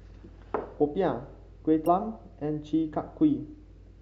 popiah Kuih Talam and Chi Kak Kuih